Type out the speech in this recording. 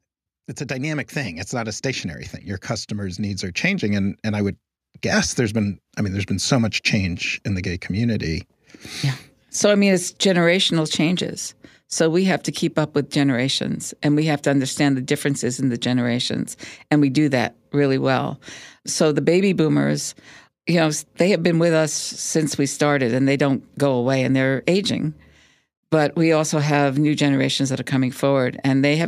it's a dynamic thing. It's not a stationary thing. Your customers' needs are changing, and and I would guess there's been I mean there's been so much change in the gay community. Yeah. So I mean it's generational changes. So we have to keep up with generations and we have to understand the differences in the generations and we do that really well. So the baby boomers, you know, they have been with us since we started and they don't go away and they're aging but we also have new generations that are coming forward and they have